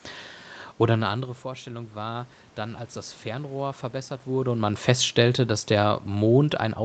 Oder eine andere Vorstellung war dann, als das Fernrohr verbessert wurde und man feststellte, dass der Mond ein ausgedehnter